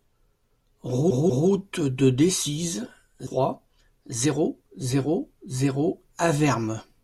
Route de Decize, trois, zéro zéro zéro Avermes